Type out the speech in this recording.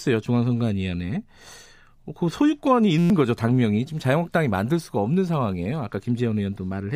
있어요 중앙선관위원회. 그 소유권이 있는 거죠 당명이 지금 자유한국당이 만들 수가 없는 상황이에요. 아까 김재현 의원도 말을